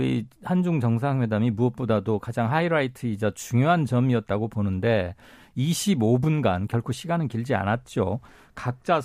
한중 정상회담이 무엇보다도 가장 하이라이트이자 중요한 점이었다고 보는데 25분간 결코 시간은 길지 않았죠. 각자